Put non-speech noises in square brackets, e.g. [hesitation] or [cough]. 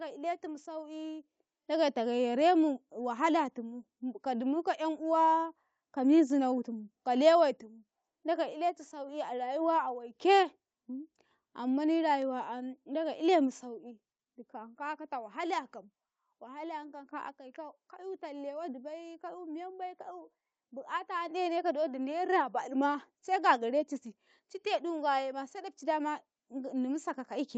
iletum sau'i ndagei tagayya remu wahalatumu ka dumu ka'yanuwa ka mizinotum ka lewaitum ndagai iletu sau'i ma rayuwa a waike [hesitation] ammani rayuwa an ndagai ilemu sau'i dika an ka akata wahala kam wahala yan kan ka akai ka eu talle wadibai ka eu membai ka eu bu'ata an deneka dowodi naira baɗma se gagarecisi ci teɗun gayema a seɗafai dama ina inimu sakakai